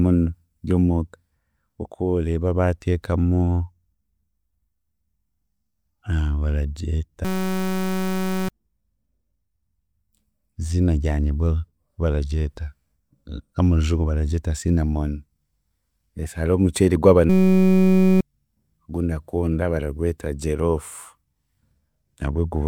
munu by'omuuka okooworareeba baateeka baragyeta, iziina ryanyebwa oku baragyeta konka omu rujunju baragyeta sinamoni. Yes hariho omuceeri gw'aba gundakunda baragweta Jerofu nagwe